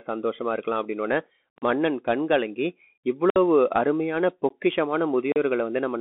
சந்தோஷமாக இருக்கலாம் அப்படின்னோடனே மன்னன் கண்கலங்கி இவ்வளவு அருமையான பொக்கிஷமான முதியோர்களை வந்து நம்ம